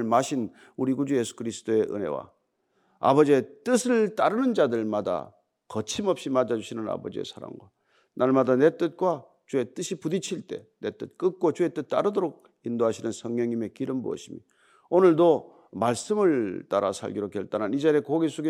마신 우리 구주 예수 그리스도의 은혜와 아버지의 뜻을 따르는 자들마다 거침없이 맞아주시는 아버지의 사랑과 날마다 내 뜻과 주의 뜻이 부딪힐 때 내 뜻 끊고 주의 뜻 따르도록 인도하시는 성령님의 기름 부으심이 오늘도 말씀을 따라 살기로 결단한 이 자리에 고개 숙인